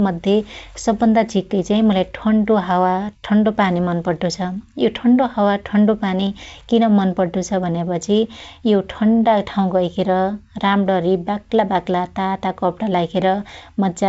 मध्ये सब भन्दा झिक्कै चाई ठन्डो हावा ठन्डो पानि मन पड्डो छ । यो ठडो हावा ठन्डो पानी किन मन पड्डो छ भन्यापछि यो ठन्डा ठाँउ गैखेर राम्ण्णी बाक्ला बाक्ला ताता कपणा लाईखेर मज्जाले